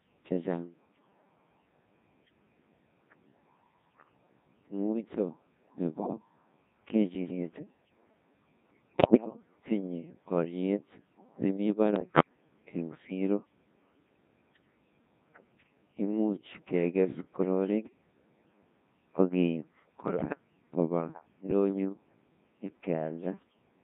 chechang, muito nebo kechiryet iih kotinye olyeet nemii barak en zero, imuch kegees kororik ak keib koraa koba ndonyo ibkealda,